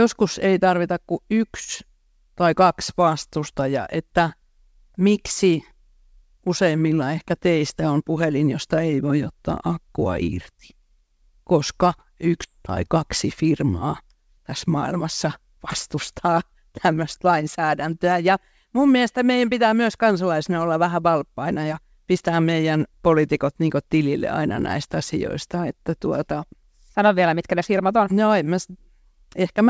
Joskus ei tarvita kuin yksi tai kaksi vastustajaa, että miksi useimmilla ehkä teistä on puhelin, josta ei voi ottaa akkua irti, koska yksi tai kaksi firmaa tässä maailmassa vastustaa tämmöistä lainsäädäntöä. Ja mun mielestä meidän pitää myös kansalaisena olla vähän valppaina ja pistää meidän poliitikot niin tilille aina näistä asioista. Että tuota... Sano vielä, mitkä ne firmat on. No, en mä... Ehkä mä